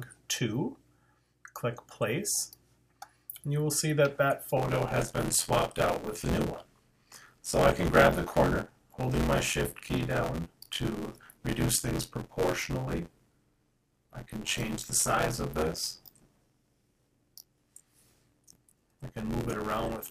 2, click place, and you will see that that photo has been swapped out with the new one. So I can grab the corner, holding my shift key down to reduce things proportionally. I can change the size of this. I can move it around with